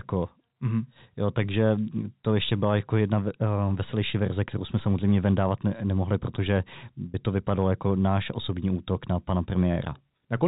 jako. Mm-hmm. Jo, takže to ještě byla jako jedna uh, veselější verze, kterou jsme samozřejmě vendávat ne- nemohli, protože by to vypadalo jako náš osobní útok na pana premiéra.